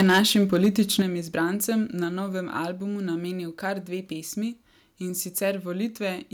našim političnim izbrancem na novem albumu namenil kar dve pesmi, in sicer Volitve